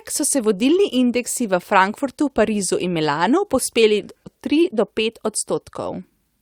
so se vodilni indeksi v Frankfurtu, Parizu in Milanu povzpeli od tri do pet odstotkov.